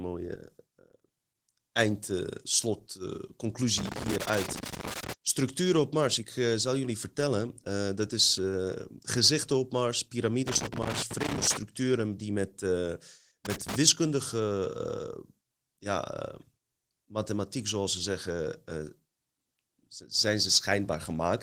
mooie eindslotconclusie hieruit. Structuren op Mars, ik zal jullie vertellen. dat is gezichten op Mars, piramides op Mars, vreemde structuren die met, met wiskundige... ja, mathematiek, zoals ze zeggen, eh, zijn ze schijnbaar gemaakt.